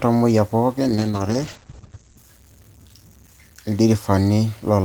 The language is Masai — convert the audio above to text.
tooltamuoyia pooki nera ildirifani